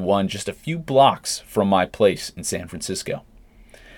one just a few blocks from my place in San Francisco.